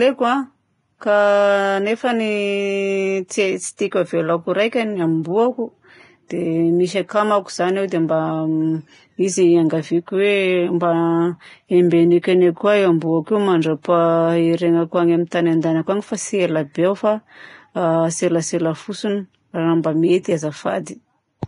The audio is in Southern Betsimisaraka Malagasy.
haleha ka nefany tsy tiako havelako raika ny amboako, dia misy akamako zany eo dia mba izy iangaviako hoe mba embeno kely eo koa amboako io mandra-paha heregnako agny amin'ny tany andehanako agny fa tsy ela be aho fa tsielatsiela fotsiny raha mba mety azafady.